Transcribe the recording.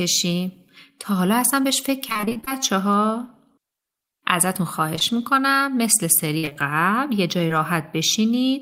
میکشیم تا حالا اصلا بهش فکر کردید بچه ها؟ ازتون خواهش میکنم مثل سری قبل یه جای راحت بشینید